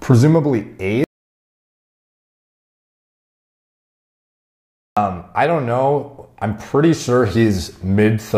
presumably age Um, I don't know I'm pretty sure he's mid